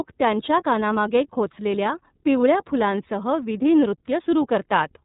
त्यांच्या कानामागे खोचलेल्या पिवळ्या फुलांसह विधी नृत्य सुरू करतात.